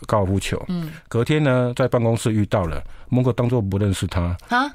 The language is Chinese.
高尔夫球，嗯，隔天呢，在办公室遇到了蒙哥，当作不认识他，啊，